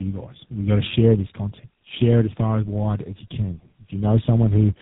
you guys. We got to share this content. Share it as far as wide as you can. If you know someone who,